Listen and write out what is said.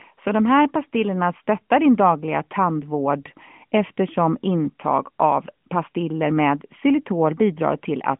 så de här pastillerna stöttar din dagliga tandvård eftersom intag av pastiller med xylitol bidrar till att